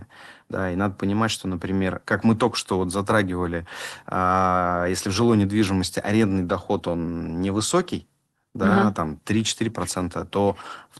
Да, и надо понимать, что, например, как мы только что вот затрагивали, а, если в жилой недвижимости арендный доход, он невысокий, да, угу. там 3-4%, то в